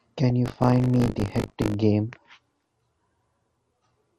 Can you find me the Hectic game?